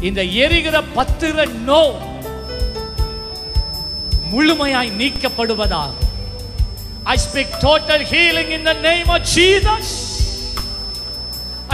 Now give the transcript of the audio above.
இந்த எரிகிற பத்திர நோ முழுமையாய் நீக்கப்படுவதாக I speak total healing in the name of Jesus